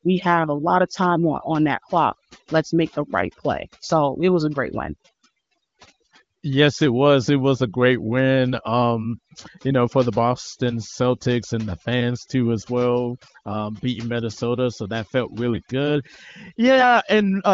we have a lot of time on, on that clock let's make the right play. So it was a great win. Yes, it was. It was a great win, um, you know, for the Boston Celtics and the fans too, as well, um, beating Minnesota. So that felt really good. Yeah. And